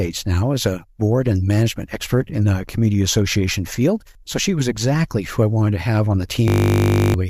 now as a board and management expert in the community association field, so she was exactly who I wanted to have on the team regularly